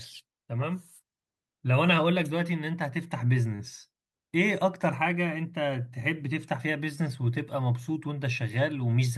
تمام لو انا هقول لك دلوقتي ان انت هتفتح بيزنس ايه اكتر حاجة انت تحب تفتح فيها بيزنس وتبقى مبسوط وانت شغال ومش